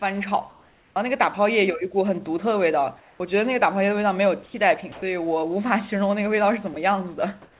翻炒。然后那个打泡叶有一股很独特的味道，我觉得那个打泡叶的味道没有替代品，所以我无法形容那个味道是怎么样子的。